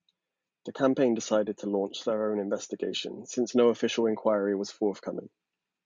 The campaign decided to launch their own investigation since no official inquiry was forthcoming.